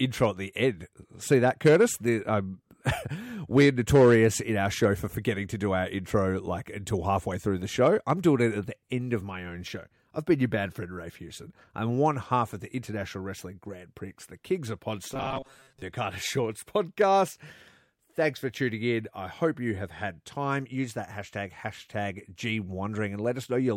intro at the end. See that, Curtis? The, um, we're notorious in our show for forgetting to do our intro like until halfway through the show. I'm doing it at the end of my own show. I've been your bad friend, Rafe Hewson. I'm one half of the International Wrestling Grand Prix, the Kings of Pod Style, the Okada Shorts podcast. Thanks for tuning in. I hope you have had time. Use that hashtag, hashtag GWandering, and let us know you're